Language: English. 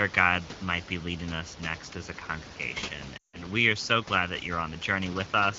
God might be leading us next as a congregation. we are so glad that you're on the journey with us,